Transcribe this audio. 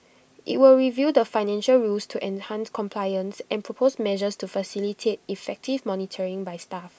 IT will review the financial rules to enhance compliance and propose measures to facilitate effective monitoring by staff